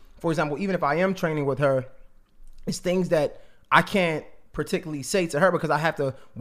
for example, even if I am training with her, it's things that I can't particularly say to her because I have to